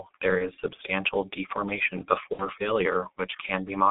there is substantial deformation before failure, which can be